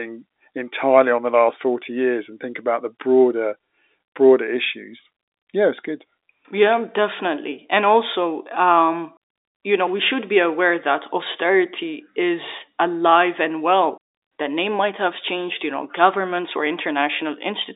entirely on the last 40 years and think about the broader broader issues. Yeah, it's good. Yeah, definitely. And also, um, you know, we should be aware that austerity is alive and well. The name might have changed, you know, governments or international